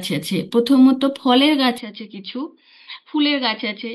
আছে প্রথমত ফলের গাছ আছে কিছু ফুলের গাছ আছে